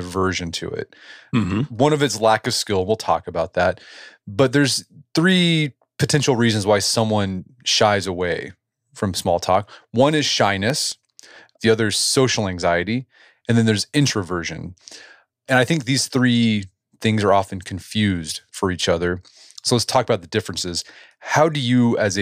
aversion to it. Mm-hmm. One of its lack of skill, we'll talk about that. But there's three potential reasons why someone shies away from small talk. One is shyness, the other is social anxiety, and then there's introversion. And I think these three things are often confused for each other. So let's talk about the differences. How do you, as